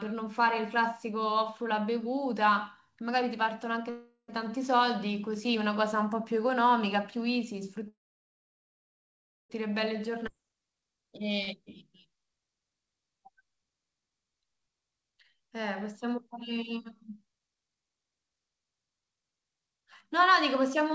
per non fare il classico offro la bevuta, magari ti partono anche tanti soldi, così una cosa un po' più economica, più easy, sfrutti le belle giornate e eh, possiamo fare... No, no, dico, possiamo,